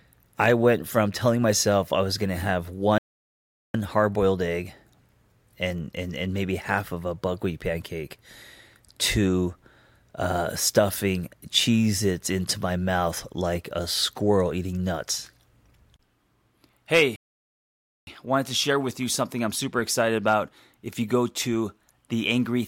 I went from telling myself I was going to have one hard boiled egg and, and, and maybe half of a buckwheat pancake to uh, stuffing Cheez Its into my mouth like a squirrel eating nuts. Hey, wanted to share with you something I'm super excited about. If you go to